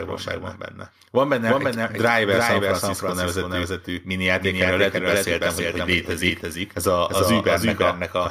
apróság van benne. Van benne egy Driver San Francisco nevezetű játék, erről lehet, hogy beszéltem, hogy, hogy létezik. Ez a, az Ubernek